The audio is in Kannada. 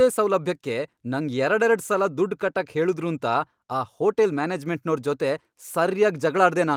ಸೌಲಭ್ಯಕ್ಕೆ ನಂಗ್ ಎರಡೆರಡ್ ಸಲ ದುಡ್ಡ್ ಕಟ್ಟಕ್ ಹೇಳುದ್ರೂಂತ ಆ ಹೋಟೆಲ್ ಮ್ಯಾನೇಜ್ಮೆಂಟ್ನೋರ್ ಜೊತೆ ಸರ್ಯಾಗ್ ಜಗ್ಳಾಡ್ದೆ ನಾನು.